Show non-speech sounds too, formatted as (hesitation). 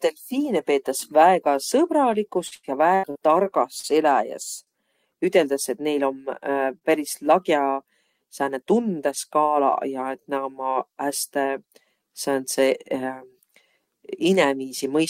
delfiine peetäs väega sõbraligus ja väega targas eläjäs. Üteldäs, et näil om (hesitation) peris lagja sääne tundõskaala ja et nä ommaq häste sääntseq (hesitation) inemiisi